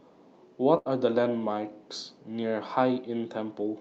What Are The landmarks near Hai Inn Temple